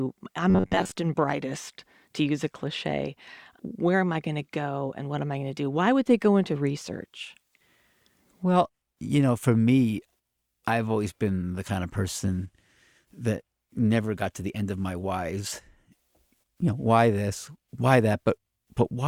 I'm a best and brightest, to use a cliche. Where am I going to go and what am I going to do? Why would they go into research? Well, you know, for me, I've always been the kind of person that never got to the end of my whys. You know, why this? Why that? But but